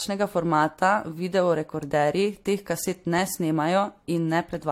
formata videorekorderji teh kaset ne snemajo in ne